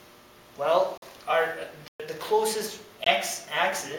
Well, our the, the closest x-axis,